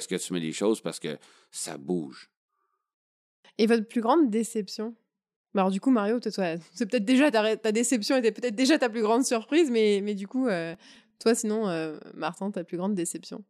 est-ce que tu mets les choses parce que ça bouge. Et votre plus grande déception bah, alors du coup, Mario, c'est peut-être déjà ta, déception était peut-être déjà ta plus grande surprise, mais, mais du coup, euh, toi sinon, euh, Martin, ta plus grande déception